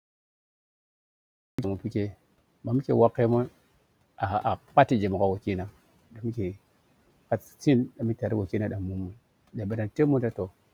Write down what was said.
mu phike ma mike wake mun a a pha tin ge mu ka wekina da mike kas sin da mike tad wekina ɗɗan mummun peta tep mun ta toh